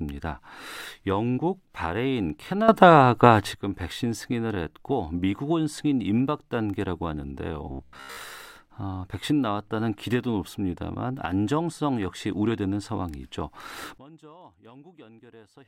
영국, 바레인, 캐나다가 지금 백신 승인을 했고 미국은 승인 임박 단계라고 하는데요. 아, 백신 나왔다는 기대도 높습니다만 안정성 역시 우려되는 상황이죠. 먼저 영국 연결해서